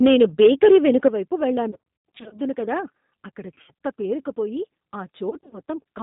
నేను బేకరీ వెనుకవైపు వెళ్లాను. చూద్దును కదా, అక్కడ చెత్త పేరుకుపోయి ఆ చోటు మొత్తం